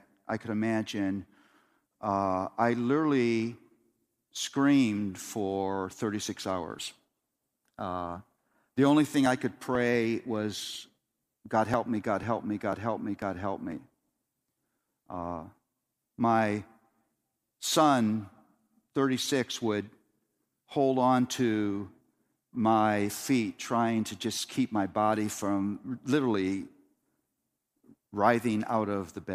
I could imagine. Uh, I literally screamed for 36 hours. Uh, the only thing I could pray was, God help me, God help me, God help me, God help me. Uh, my son, 36, would hold on to my feet, trying to just keep my body from literally writhing out of the